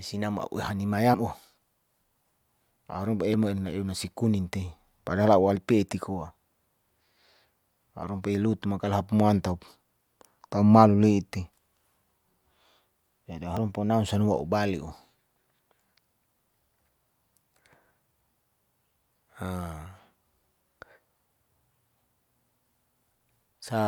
sinamo a'u hanimayam oh romba ealoma eunasi kuning te padahal e'u ali peti koa, erum pe elutu mangka lahapu muantao tau malu le'ite jadi harun pona sanua a'u bali oh